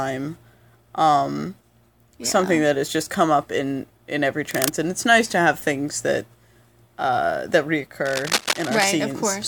time. Um, yeah. Something that has just come up in in every trance, and it's nice to have things that uh, that reoccur in our right, scenes. Right, of course.